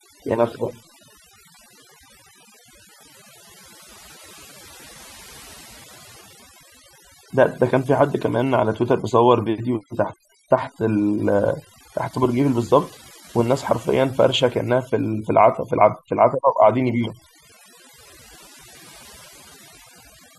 يعني أنا- ده ده كان في حد كمان على تويتر بيصور فيديو تحت تحت ال تحت برج ايفل بالظبط والناس حرفيا فرشه كانها في ال- في العتبه في العتبه في العتبه وقاعدين يبيعوا